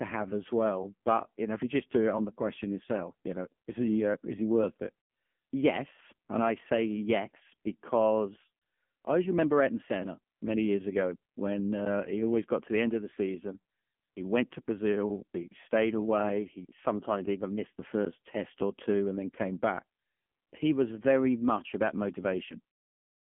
to have as well. But you know, if you just do it on the question itself, you know, is he uh, is he worth it? Yes, and I say yes because I always remember Ayrton Senna many years ago when uh, he always got to the end of the season. He went to Brazil, he stayed away, he sometimes even missed the first test or two and then came back. He was very much about motivation.